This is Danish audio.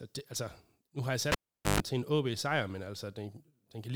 det, altså, nu har jeg sat til en OB-sejr, men altså, den, den kan lige